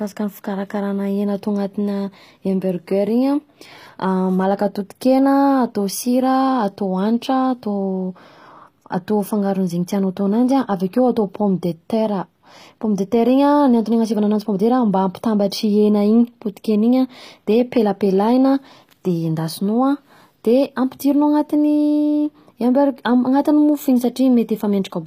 mahakasika fikarakarana hena ato anatina hamburger iny an malaka totokena atao sira, atao hanitra, atao, atao fangarony zegny tianao atao ananjy an avekeo atao pomme de terra, pomme de terre iny an ny antony agnasiavanao ananjy pomme de terra mba hampitambata i hena iny, potokena iny an, de pelapelahina de endasinao de ampidiranao anatin'ny humber- anatin'ny mofo iny satria mety efa mendrika